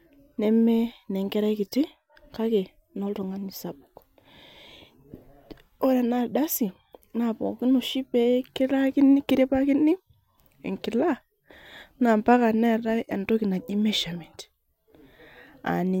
nemenenkerai kiti, kake inoltung'ani sapuk. Ore enardasi, na pookin oshi pekilaakini kiripakini enkila, nampaka neetae entoki naji measurement. Aninche